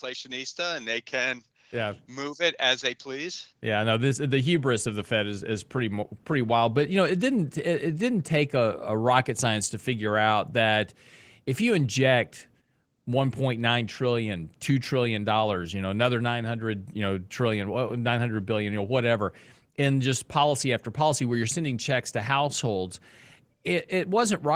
inflationista and they can yeah. move it as they please. Yeah, no, this the hubris of the Fed is, is pretty pretty wild. But you know, it didn't it, it didn't take a, a, rocket science to figure out that if you inject 1.9 trillion, 2 trillion dollars, you know, another 900, you know, trillion, 900 billion, you know, whatever in just policy after policy where you're sending checks to households. It, it, wasn't